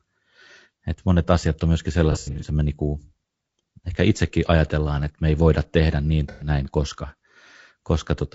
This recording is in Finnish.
Et monet asiat on myöskin sellaisia, missä me niin kuin ehkä itsekin ajatellaan, että me ei voida tehdä niin näin, koska, koska tota